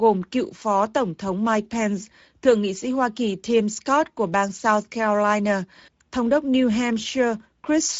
gồm cựu Phó Tổng thống Mike Pence, Thượng nghị sĩ Hoa Kỳ Tim Scott của bang South Carolina, Thống đốc New Hampshire Chris